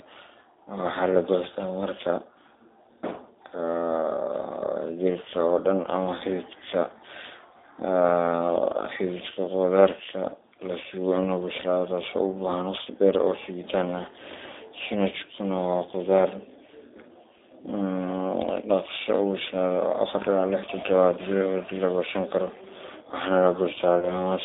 waxa la goostaa marka jirka oo dhan ama xididka khudaarka la sugo inuu bislaado, taasoo u baahan waqti dheer oo sugitaan ah. Isbinaajkuna waa khudaar dhakhso u bislaada oo afar ilaa lix toddobaad gudahood la goosan karo, waxaana la goostaa caleemaha